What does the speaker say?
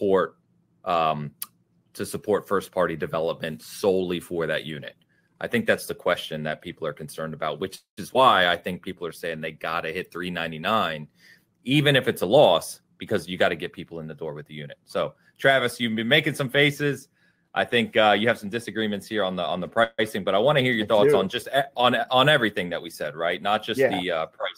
support um, to support first party development solely for that unit? I think that's the question that people are concerned about, which is why I think people are saying they got to hit 399, even if it's a loss, because you got to get people in the door with the unit. So, Travis, you've been making some faces. I think uh, you have some disagreements here on the on the pricing, but I want to hear your I thoughts do. on just e- eh, on on everything that we said, right? Not just yeah. the uh, pricing,